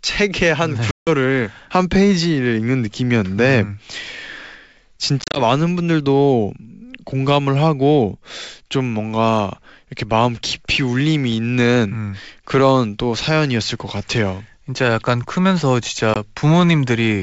책의 한 네. 구절을 한 페이지를 읽는 느낌이었는데 음. 진짜 많은 분들도 공감을 하고 좀 뭔가 이렇게 마음 깊이 울림이 있는 음. 그런 또 사연이었을 것 같아요. 진짜 약간 크면서 진짜 부모님들이